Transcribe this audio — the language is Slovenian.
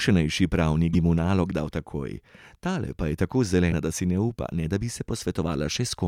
Izkušenejši pravnik bi mu nalog dal takoj, tale pa je tako zelena, da si ne upa, ne da bi se posvetovala še s